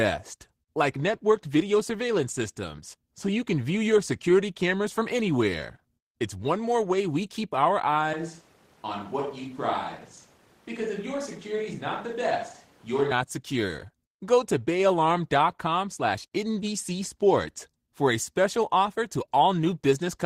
best, like networked video surveillance systems, so you can view your security cameras from anywhere. It's one more way we keep our eyes on what you prize. Because if your security's not the best, you're not secure. Go to bayalarm.com slash NBC Sports for a special offer to all new business